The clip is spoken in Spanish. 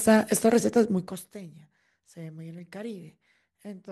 esta, esta receta es muy costeña, se ve muy en el Caribe. Entonces,